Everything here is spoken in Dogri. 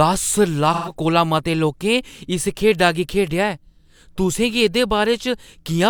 दस लक्ख कोला मते लोकें इस खेढा गी खेढेआ ऐ। तुसें गी एह्दे बारे च किʼयां